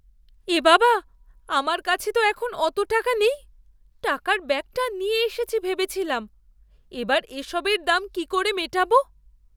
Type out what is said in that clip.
এ বাবা! আমার কাছে তো এখন অত টাকা নেই, টাকার ব্যাগটা নিয়ে এসেছি ভেবেছিলাম। এবার এসবের দাম কি করে মেটাবো?